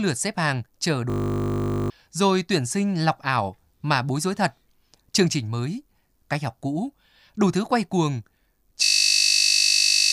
lượt xếp hàng chờ đổ rồi tuyển sinh lọc ảo mà bối rối thật. Chương trình mới, cách học cũ, đủ thứ quay cuồng, chưa lại